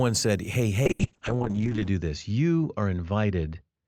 said, Hey, hey, I want you to do this. You are invited